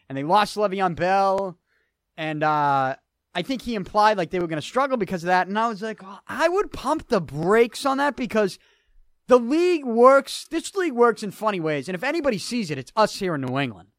and they lost Le'Veon Bell. And uh, I think he implied like they were going to struggle because of that. And I was like, oh, I would pump the brakes on that because the league works, this league works in funny ways. And if anybody sees it, it's us here in New England.